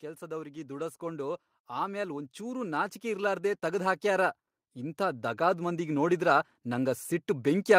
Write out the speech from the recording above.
ಕೆಲ್ಸದವ್ರಿಗಿ ದುಡಸ್ಗೊಂಡ್ ಆಮ್ಯಾಲ್ ಒಂಚೂರೂ ನಾಚಿಕಿ ಇರ್ಲಾರ್ದೇ ತಗದ್ಹಾಕ್ಯಾರ, ಇಂಥಾ ದಗಾದ್ ಮಂದಿಗಿ ನೋಡಿದ್ರ ನಂಗ ಸಿಟ್ ಬೆಂಕ್ಯಾಗ್ತದ.